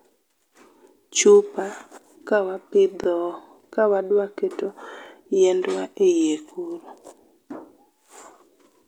chupa ka wapidho, ka wadwa keto yiendwa eiye kuro.